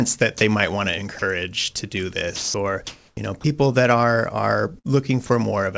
that they might want to encourage to do this, or you know, people that are are looking for more of